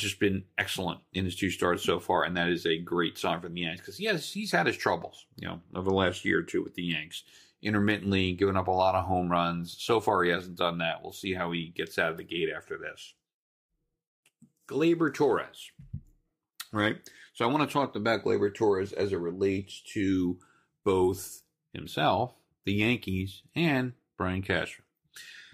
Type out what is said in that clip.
just been excellent in his two starts so far, and that is a great sign for the Yanks because yes, he's had his troubles, you know, over the last year or two with the Yanks, intermittently giving up a lot of home runs. So far, he hasn't done that. We'll see how he gets out of the gate after this. Gleyber Torres, right? So I want to talk about Gleyber Torres as it relates to both himself, the Yankees, and Brian Cashman.